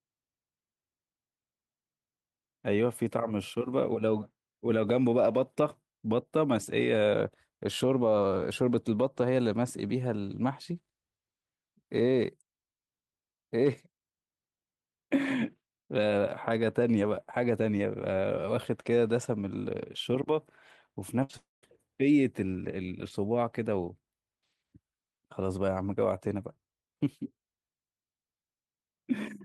ايوه في طعم الشوربه ولو ولو جنبه بقى بطه بطه مسقيه الشوربه شوربه البطه هي اللي مسقي بيها المحشي ايه ايه لا لا حاجه تانية بقى حاجه تانية بقى واخد كده دسم ال- الشوربه وفي نفس خفيه ال- ال- الصباع كده وخلاص بقى يا عم جوعتنا بقى